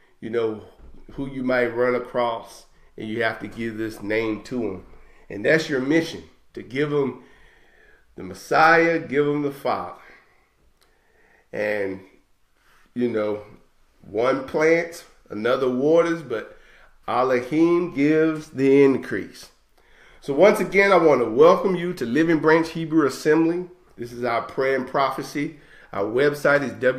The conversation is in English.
you know, who you might run across, and you have to give this name to them. And that's your mission to give them the Messiah, give them the Father. And, you know, one plants, another waters, but Elohim gives the increase. So, once again, I want to welcome you to Living Branch Hebrew Assembly. This is our prayer and prophecy. Our website is